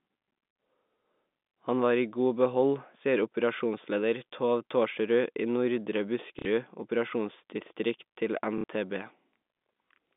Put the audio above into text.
Han var i god behold , sier operasjonsleder Thov Thorsrud i Nordre Buskerud operasjonsdistrikt til NTB.